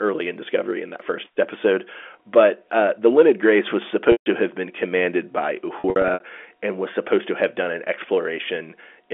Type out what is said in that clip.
early in Discovery in that first episode. But uh, the Leonard Grace was supposed to have been commanded by Uhura and was supposed to have done an exploration